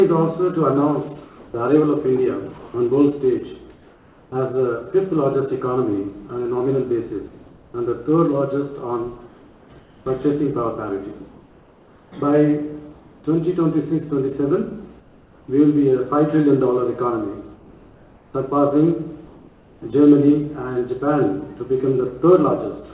is also to announce the arrival of India on world stage as the fifth largest economy on a nominal basis and the third largest on purchasing power parity. By 2026-27, we will be a $5 trillion economy, surpassing Germany and Japan to become the third largest